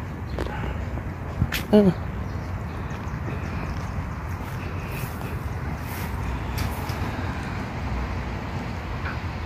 Oh.